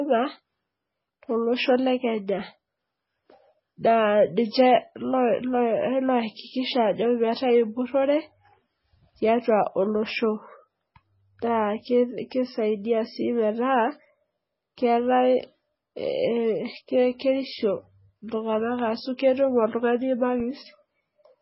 tolosho le Kenya. Naa ninche lo aakikisha ajo meetae empurrore, tiatua tolosho. Naa kisaidia si metaa, keetae kirisio arashu ketum oltung'ani imakisi